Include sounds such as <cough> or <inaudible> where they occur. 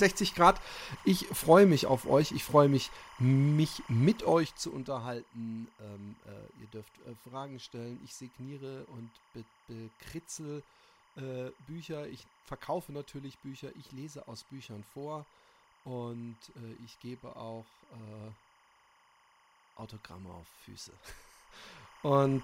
Grad. Ich freue mich auf euch. Ich freue mich, mich mit euch zu unterhalten. Ähm, ihr dürft Fragen stellen. Ich signiere und bekritzel. Be äh, Bücher, ich verkaufe natürlich Bücher, ich lese aus Büchern vor und äh, ich gebe auch äh, Autogramme auf Füße. <laughs> Und